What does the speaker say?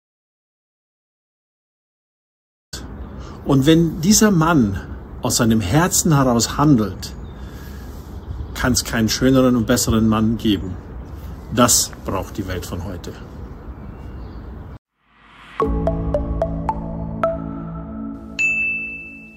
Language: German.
Und wenn dieser Mann aus seinem Herzen heraus handelt, kann es keinen schöneren und besseren Mann geben. Das braucht die Welt von heute.